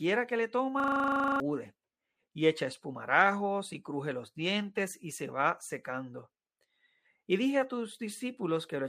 quiera que le toma, sacude, y echa espumarajos, y cruje los dientes, y se va secando. Y dije a tus discípulos que lo